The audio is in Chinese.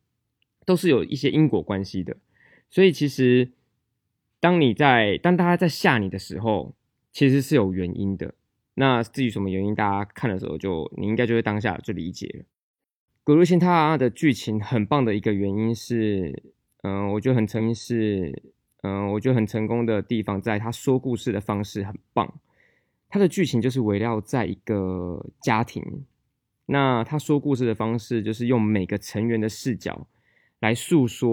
都是有一些因果关系的，所以其实。当你在，当大家在吓你的时候，其实是有原因的。那至于什么原因，大家看的时候就你应该就会当下就理解了。葛鲁辛塔的剧情很棒的一个原因是，嗯，我觉得很成功的地方在他说故事的方式很棒。他的剧情就是围绕在一个家庭，那他说故事的方式就是用每个成员的视角来诉